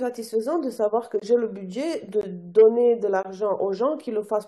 satisfaisant de savoir que j'ai le budget de donner de l'argent aux gens qui le fassent